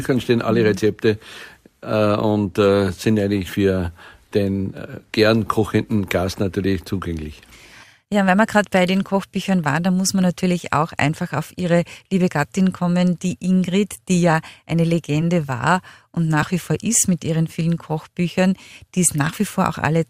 Büchern stehen alle mhm. Rezepte äh, und äh, sind eigentlich für den äh, gern kochenden Gast natürlich zugänglich. Ja, wenn wir gerade bei den Kochbüchern waren, dann muss man natürlich auch einfach auf ihre liebe Gattin kommen, die Ingrid, die ja eine Legende war und nach wie vor ist mit ihren vielen Kochbüchern, die es nach wie vor auch alle